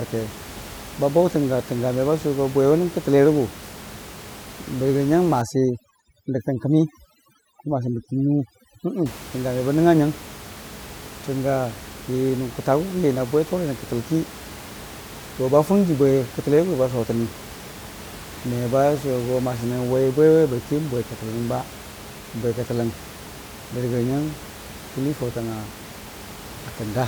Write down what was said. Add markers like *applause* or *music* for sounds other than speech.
yarte, ba baʊ tənga tənga meba sʊwego bwewʊ nən kətəlerəgʊ bərigərə nyang masi n'dəktən kəmi *unintelligible* masi n'dəktən nu *hesitation* tənga mebə nəngnga nyang. Tənga ki nən kʊtag ki na bwetor nən kətəl ki ba fʊng jii bwe kətə lerəgʊ base təni meba sʊwego masi nan we bwewe bərki n'bwekətəl, n'bwekətələn bərigəra nyang kən lii faʊtang a tənga.